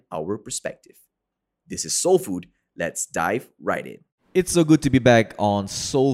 our perspective. This is Soul Food. Let's dive right in. It's so good to be back on Soul